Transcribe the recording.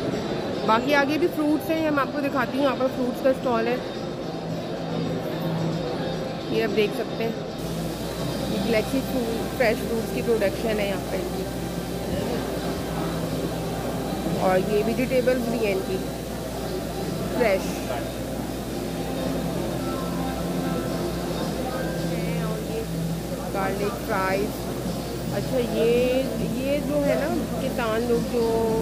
बाकी आगे भी फ्रूट्स हैं हम आपको दिखाती हूँ यहाँ पर फ्रूट्स का स्टॉल है ये आप देख सकते हैं ये गलेक्सी फ्रूट फ्रेश फ्रूट्स की प्रोडक्शन है यहाँ पर इनकी और ये वेजिटेबल्स भी हैं इनकी फ्रेश गार्लिक फ्राइज अच्छा ये ये जो है ना किसान लोग जो